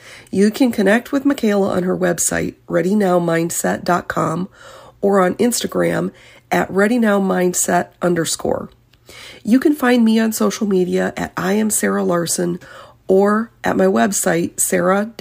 You can connect with Mikaela on her website, readynowmindset.com, or on Instagram at readynowmindset underscore. You can find me on social media at I am Sarah Larsen or at my website,